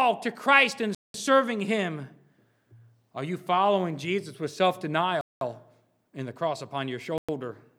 to Christ and serving Him? Are you following Jesus with self denial in the cross upon your shoulder?